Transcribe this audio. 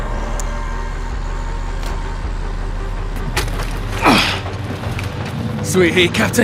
Sweet heat, Captain.